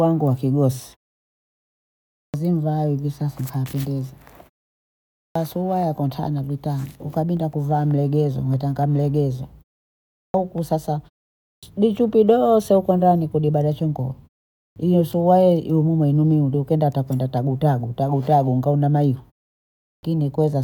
wangu wakigosi mavazi mvaavyo hivi sasa kayapendezi, kuvaa suyuayi akontana vitana ukabinda kuvaa mlegezo waitanga mlegezo, huku sasa dichupi doose huko ndani kudibada chonko liye suyuayi yumumwa mwainumi ndo kienda atakwenda tabu tabu, tabu tabu nkaona maiva akini kweza